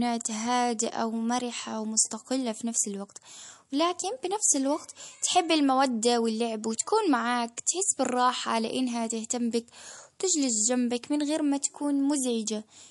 هادئة ومرحة ومستقلة في نفس الوقت. لكن بنفس الوقت تحب المودة واللعب وتكون معك بالراحة على إنها تهتم بك وتجلس جنبك من غير ما تكون مزعجة،